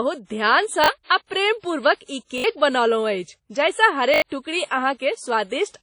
बहुत ध्यानसँ आ प्रेमपूर्वक ई केक बनौलहुँ अछि जाहिसँ हरेक टुकड़ी अहाँकेँ स्वादिष्ट